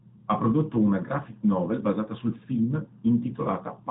ha prodotto una graphic novel basata sul film, intitolata